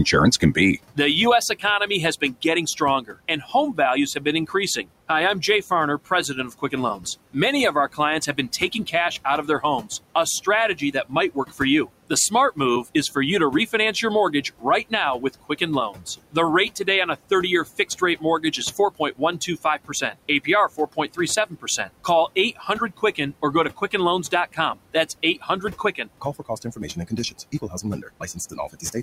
insurance can be. The U.S. economy has been getting stronger, and home values have been increasing. Hi, I'm Jay Farner, president of Quicken Loans. Many of our clients have been taking cash out of their homes, a strategy that might work for you. The smart move is for you to refinance your mortgage right now with Quicken Loans. The rate today on a 30 year fixed rate mortgage is 4.125%, APR 4.37%. Call 800 Quicken or go to QuickenLoans.com. That's 800 Quicken. Call for cost information and conditions. Equal housing lender. Licensed in all 50 states.